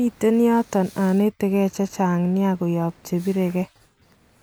Omiten yoton onetege chechang nia koyob chebireke